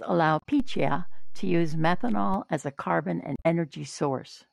allow "Pichia" to use methanol as a carbon and energy source.